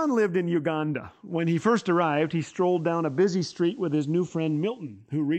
lived in Uganda. When he first arrived, he strolled down a busy street with his new friend Milton, who